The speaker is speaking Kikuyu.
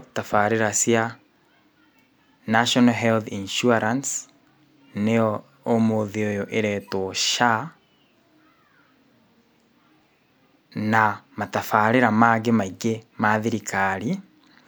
tabarĩra cia National Health Insurance, nĩyo ũmũthĩ ũyũ ĩretwo SHA, na matabarĩra mangĩ maingĩ ma thirikari